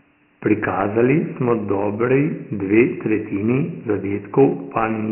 Prikazali smo dobri dve tretjini, zadetkov pa ni